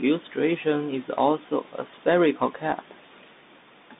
illustration is also a spherical cap.